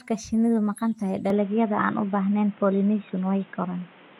Marka shinnidu maqan tahay, dalagyada aan u baahnayn pollination way koraan.